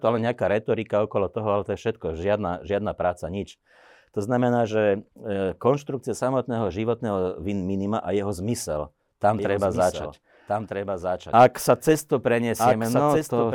to, ale nejaká retorika okolo toho, ale to je všetko, žiadna, žiadna práca, nič. To znamená, že e, konštrukcia samotného životného vin minima a jeho zmysel, tam treba začať. Ak sa cesto prenesieme, no to,